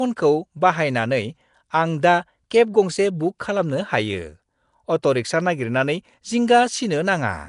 फ'नखौ बाहायनानै आं दा केब गंसे बुक खालामनो हायो, अट'-रिक्शा नागिरनानै जिंगा सिनो नाङा।